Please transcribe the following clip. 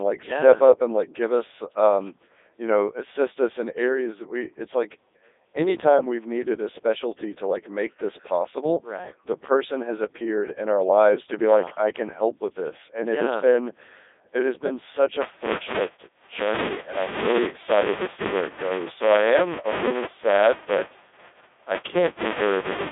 like step up and like give us, um, you know, assist us in areas that we. It's like anytime we've needed a specialty to like make this possible, right. the person has appeared in our lives to be like, I can help with this, and it has been it has been such a fortunate journey, and I'm really excited to see where it goes. So I am a little sad that I can't be here every week